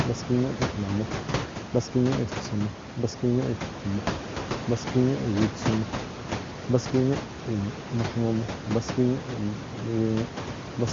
mbáskíñúꞌ i̱jma̱mu, mbáskíñúꞌ i̱tsu̱mu, mbáskiñúꞌ i̱khu̱mu, mbáskíñúꞌ iꞌwitsumu, mbáskíñúꞌ i̱majŋu mu, mbáskíñúꞌ migi̱ñuꞌ,